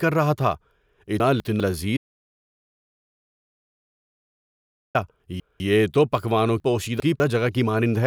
کر رہا تھا – اتنا لذیذ یہ تو پکوانوں کی پوشیدہ جگہ کی مانند